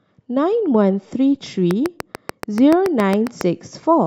nine one three three zero nine six four